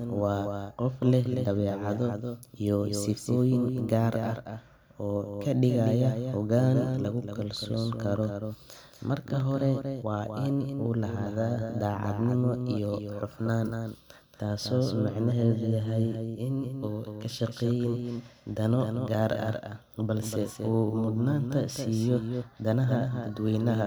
waa qof leh dabeecado iyo sifooyin gaar ah oo ka dhigaya hoggaan lagu kalsoonaan karo. Marka hore, waa inuu lahaadaa daacadnimo iyo hufnaan, taasoo macnaheedu yahay inuusan ku shaqeynin dano gaar ah, balse uu mudnaanta siiyo danaha dadweynaha.